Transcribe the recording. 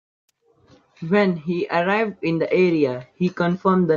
When he arrived in the area, he confirmed the